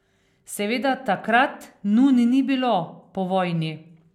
Seveda takrat nun ni bilo, po vojni.